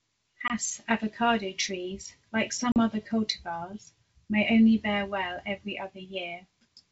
Hass avocado trees, like some other cultivars, may only bear well every other year.